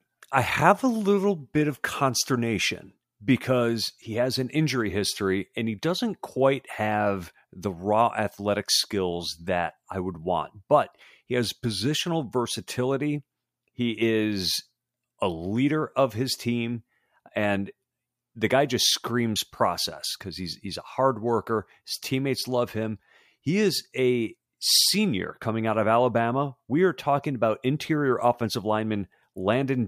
I have a little bit of consternation because he has an injury history and he doesn't quite have the raw athletic skills that I would want, but he has positional versatility. He is a leader of his team and the guy just screams process because he's he's a hard worker. His teammates love him. He is a senior coming out of Alabama. We are talking about interior offensive lineman Landon